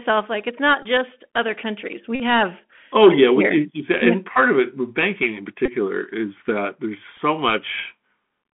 myself, like it's not just other countries. We have oh yeah, we, exactly. and part of it with banking in particular is that there's so much.